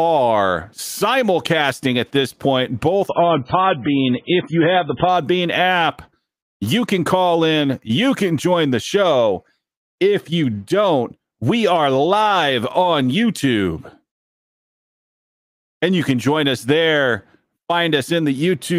are simulcasting at this point, both on Podbean. If you have the Podbean app, you can call in, you can join the show. If you don't, we are live on YouTube. And you can join us there. Find us in the YouTube